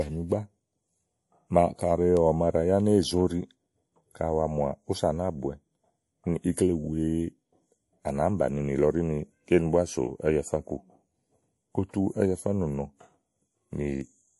níìbànigbá màa kaɖi ɔ̀wɔ̀ màa ɖàayá ni éè zóɖi, kaɖi àwa mùà, úsà nàáa bùwɛ tè íkle wèe à nàá mi bàniì nìlɔ ɖí ni kíni búá sò Ájafá ku kó tú Ájafá nɔ̀nɔnì